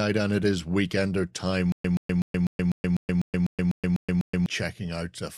night and it is weekender time checking out a